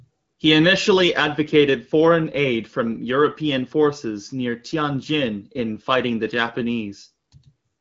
He initially advocated foreign aid from European forces near Tianjin in fighting the Japanese.